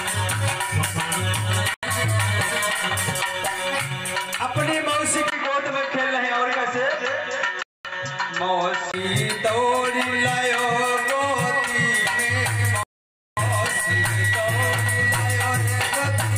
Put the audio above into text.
अपनी मौसी की गोद में खेल रहे और कैसे मौसी दौड़ी लायो